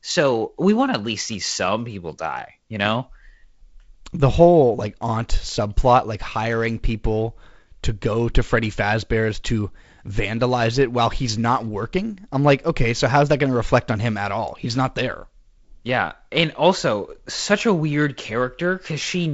so we want to at least see some people die," you know. The whole like aunt subplot, like hiring people to go to Freddy Fazbear's to vandalize it while he's not working. I'm like, okay, so how's that going to reflect on him at all? He's not there. Yeah. And also, such a weird character because she